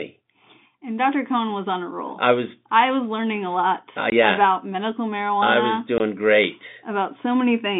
and dr cohen was on a roll i was i was learning a lot uh, yeah. about medical marijuana i was doing great about so many things